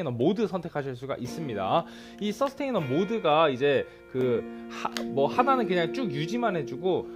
모드 선택하실 수가 있습니다. 이 서스테이너 모드가 이제 그 뭐 하나는 그냥 쭉 유지만 해주고